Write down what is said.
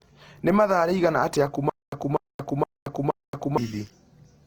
nĩ mathaariĩgana atĩa kuuma mũgithi